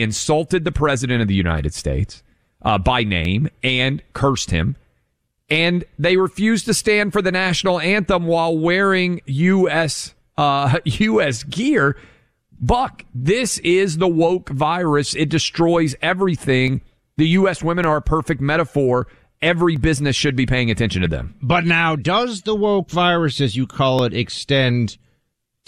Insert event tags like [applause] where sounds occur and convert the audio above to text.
insulted the president of the United States uh, by name and cursed him. And they refused to stand for the national anthem while wearing U.S. Uh, U.S. [laughs] gear. Buck, this is the woke virus. It destroys everything. The U.S. women are a perfect metaphor. Every business should be paying attention to them. But now, does the woke virus, as you call it, extend?